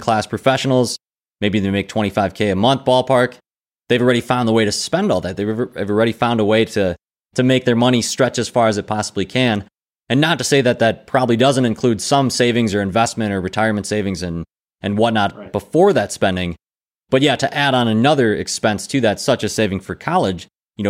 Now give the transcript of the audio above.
class professionals, maybe they make 25K a month ballpark. They've already found the way to spend all that. They've already found a way to, to make their money stretch as far as it possibly can. And not to say that that probably doesn't include some savings or investment or retirement savings and, and whatnot right. before that spending. But yeah, to add on another expense to that, such as saving for college, you